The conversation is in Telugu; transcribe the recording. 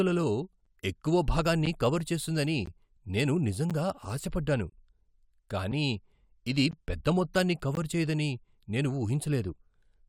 ఖర్చులలో ఎక్కువ భాగాన్ని కవర్ చేస్తుందని నేను నిజంగా ఆశ పడ్డాను. కానీ ఇది పెద్ద మొత్తాన్ని కవర్ చేయదని నేను ఊహించలేదు.